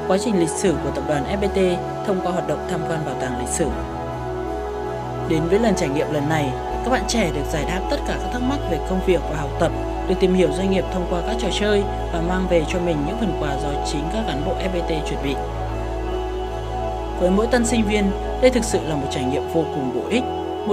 quá trình lịch sử của tập đoàn FPT thông qua hoạt động tham quan bảo tàng lịch sử. Đến với lần trải nghiệm lần này, các bạn trẻ được giải đáp tất cả các thắc mắc về công việc và học tập, được tìm hiểu doanh nghiệp thông qua các trò chơi và mang về cho mình những phần quà do chính các cán bộ FPT chuẩn bị. Với mỗi tân sinh viên, đây thực sự là một trải nghiệm vô cùng bổ ích, một